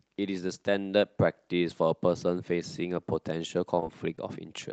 it is the standard practice for a person facing a potential conflict of interest